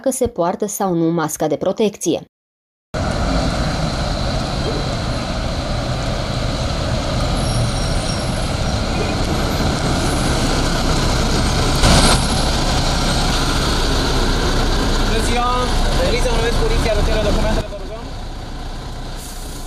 se poartă sau nu masca de protecție. ziua! Veniți să numesc poliția, vă documentele, vă rugăm.